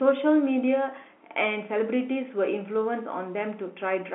Social media and celebrities were influences on them to try